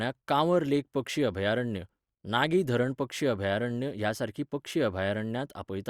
काँवर lake पक्षी अभयारण्य, नागी धरण पक्षी अभयारण्य ह्यासारकीं पक्षी अभयारण्यांत आपयतात.